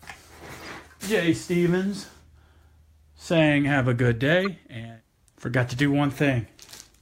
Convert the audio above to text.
Jay Stevens saying have a good day and forgot to do one thing.